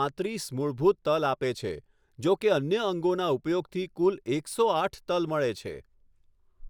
પાંત્રીસ મૂળભૂત તલ આપે છે, જો કે અન્ય અંગોના ઉપયોગથી કુલ એકસો આઠ તલ મળે છે.